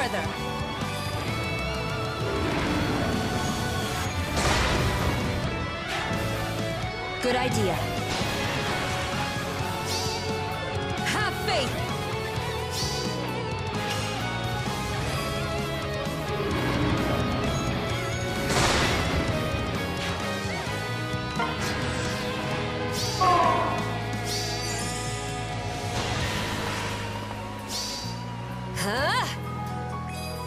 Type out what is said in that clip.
further! Good idea.